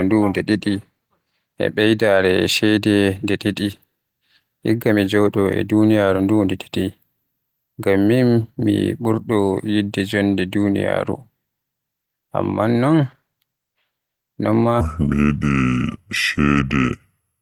nde ɗiɗi ko ɓeydaare ceede nde ɗiɗi, igga mi jooɗo e dunayyaru nde ɗiɗi. Ngam min mi ɓurɗo yidde jonde dunaayaru. Amma non ma mi yiɗi ceede